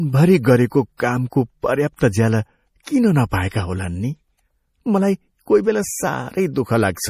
दिनभरि गरेको कामको पर्याप्त ज्याला किन नपाएका होलान् नि? मलाई कोहीबेला साह्रै दुःख लाग्छ।